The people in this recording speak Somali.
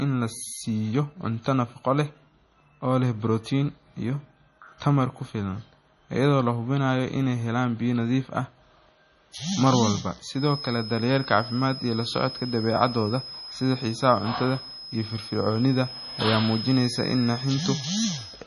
ayado la hubinaaya inaay helaan biya nadiif ah, waxaa